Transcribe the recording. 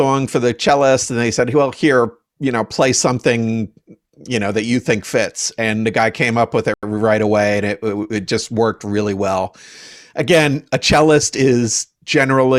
song for the cellist, and they said, well, here, you know, play something, you know, that you think fits. And the guy came up with it right away, and it it, it just worked really well. Again, a cellist is generally